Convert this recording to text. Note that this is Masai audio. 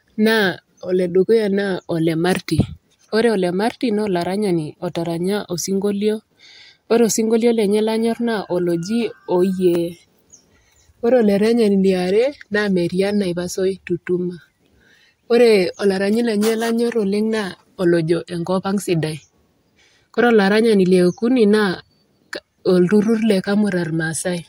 naa ole dukuya naa Ole Marti. Ore Ole Marti naa olaranyani otaranya osinkolio, ore osinkolio lenye lanyor naa oloji "oyee". Ore olaranyani le are naa Meryane Naipasoi Tutuma, ore olaranyi lenye lanyor oleng' naa olojo, "enkop aang' sidai". Kore olaranyani le okuni naa olturur le Kamurar maasai,